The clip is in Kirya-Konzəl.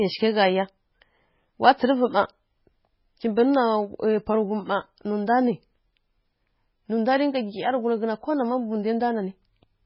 yausghǝ hya ˈyaa wa tsǝrǝvǝ kimɓǝ nǝ na pa rǝghum nǝ nda nǝ nd cika gǝgi ˈyaraghum